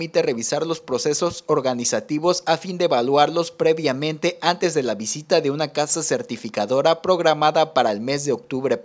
permite revisar los procesos organizativos a fin de evaluarlos previamente antes de la visita de una casa certificadora programada para el mes de octubre